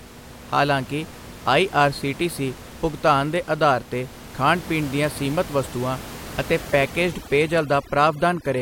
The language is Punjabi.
ਹਾਲਾਂਕਿ ਆਈਆਰਸੀਟੀਸੀ ਭੁਗਤਾਨ ਦੇ ਅਧਾਰ ਤੇ ਖਾਣ ਪੀਣ ਦੀਆਂ ਸੀਮਤ ਵਸਤੂਆਂ ਅਤੇ ਪੈਕੇਜਡ ਪੇਅਜਲ ਦਾ ਪ੍ਰਾਵਧਾਨ